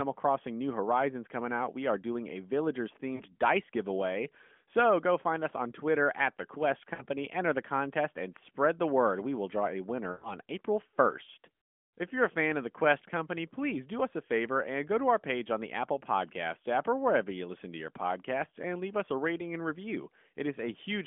Crossing New Horizons coming out, we are doing a villagers themed dice giveaway. So go find us on Twitter at The Quest Company, enter the contest, and spread the word. We will draw a winner on April 1st. If you're a fan of the Quest Company, please do us a favor and go to our page on the Apple Podcasts app or wherever you listen to your podcasts and leave us a rating and review. It is a huge